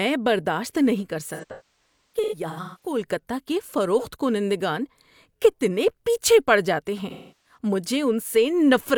برداشت نہیں کر سکتا کہ یہاں کولکتہ کے فروخت کنندگان کتنے پیچھے پڑ جاتے ہیں۔ مجھے ان سے نفرت